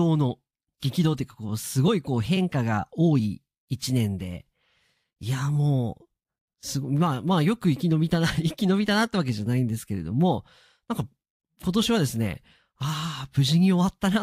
動の、激動っていうかこう、すごいこう変化が多い1年で、いやーもう、すごい、まあまあよく生き延びたな、生き延びたなってわけじゃないんですけれども、なんか今年はですね、ああ、無事に終わったな